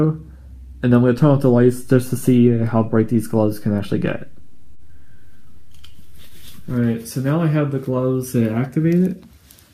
And then I'm going to turn off the lights just to see uh, how bright these gloves can actually get. Alright, so now I have the gloves uh, activated.